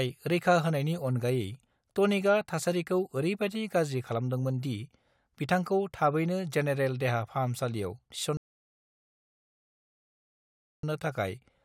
रैखा होनायनि अनगायै, टनिकआ थासारिखौ ओरैबादि गाज्रि खालामदोंमोन दि बिथांखौ थाबैनो जेनेरेल देहा फाहामसालियाव थिसननो थाखाय